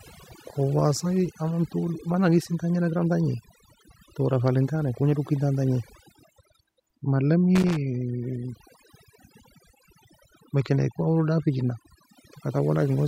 غواصة ei aman taul man agise en tagn'akiram tagni tora falin etani kogna dockintan tagni malei emi mekeneko awolog dafigina, taka tawoe lakin gon